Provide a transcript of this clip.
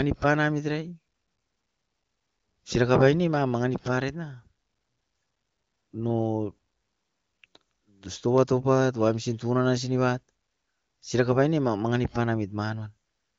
manginip panaimit erae, siraka painima manginip parait na. Nou tustoua toupat wamsin tunan aisin nibat, siraka pai ne ma manginip panamit manuan.